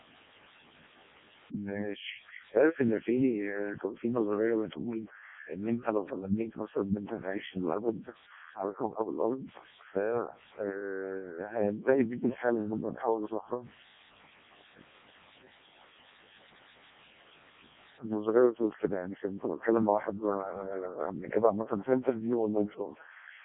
ماشي تعرف ان في كان في نظرية بتقول ان انت لو تمنيت مثلا ان انت تعيش للأبد على كوكب الأرض ف آه، هينتهي بيك الحال ان انت تتحول لصخرة النظرية بتقول كده يعني كنت بتكلم مع واحد ب- قبل كده عامة في انترفيو والله الشغل